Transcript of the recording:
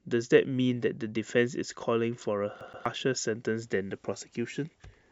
does that mean that the defence is calling for A harsher sentence than the prosecution